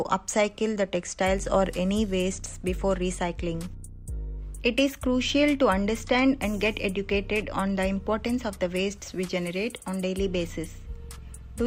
upcycle the textiles or any wastes before recycling. It is crucial to understand and get educated on the importance of the wastes we generate on daily basis. Do